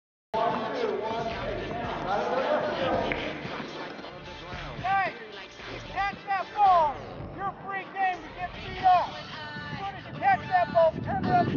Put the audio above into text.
Bill,